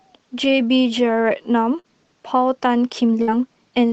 J B Jeyaretnam Paul Tan Kim Liang and